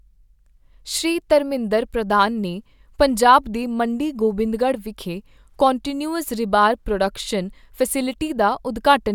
ਸ਼੍ਰੀ ਧਰਮਿੰਦਰ ਪ੍ਰਧਾਨ ਨੇ ਪੰਜਾਬ ਦੇ ਮੰਡੀ ਗੋਬਿੰਦਗੜ੍ਹ ਵਿਖੇ ਕੰਟੀਨਿਊਅਸ ਰਿਬਾਰ ਪ੍ਰੋਡਕਸ਼ਨ ਫੈਸਿਲਿਟੀ ਦਾ ਉਦਘਾਟਨ